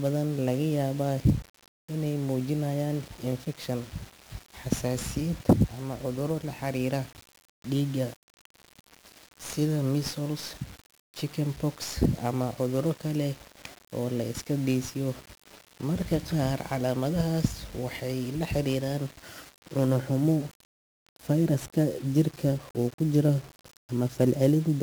badan lagayawaa inay mujinayan infection hasasiyad ama cudura laharira digaa sidha measles, chicken box, ama cuduro kale marka gaar calamadas waxa lahariran cuno xumo jirka kujira ama falcelin